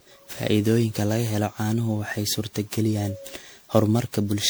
Faa'iidooyinka laga helo caanuhu waxay suurtageliyaan horumarka